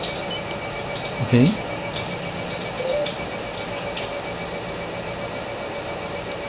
Okay.